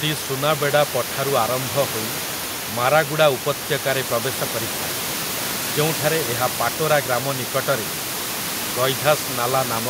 ସୁନାବେଡ଼ା ପଠାରୁ ଆରମ୍ଭ ହୋଇ ମାରାଗୁଡ଼ା ଉପତ୍ୟକାରେ ପ୍ରବେଶ କରିଥାଏ, ଯେଉଁଠାରେ ଏହା ପାଟୋରା ଗ୍ରାମ ନିକଟରେ ଗୈଧାସ୍‌ନାଲା ନାମକ